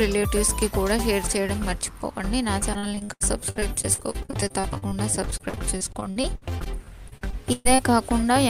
రిలేటివ్స్కి కూడా షేర్ చేయడం మర్చిపోకండి నా ఛానల్ ఇంకా సబ్స్క్రైబ్ చేసుకోకపోతే తప్పకుండా సబ్స్క్రైబ్ చేసుకోండి ఇదే కాకుండా